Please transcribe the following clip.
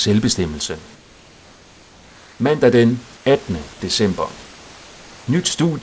selvbestemmelse. Mandag den 18. december. Nyt studie